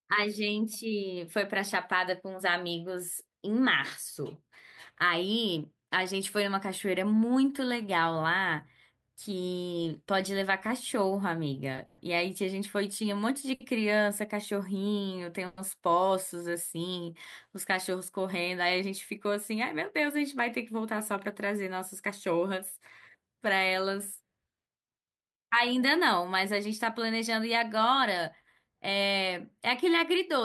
A gente foi pra Chapada com uns amigos em março. Aí a gente foi numa cachoeira muito legal lá. que pode levar cachorro, amiga. E aí a gente foi, tinha um monte de criança, cachorrinho, tem uns poços assim, os cachorros correndo. Aí a gente ficou assim, ai meu Deus, a gente vai ter que voltar só pra trazer nossas cachorras pra elas Ainda não, mas a gente tá planejando ir agora. É, é aquele agridoce